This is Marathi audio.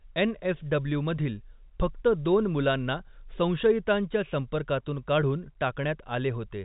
एन.एस.डबल्यू. मधील फक्त दोन मुलांना संशयितांच्या संपर्कातून काढून टाकण्यात आले होते.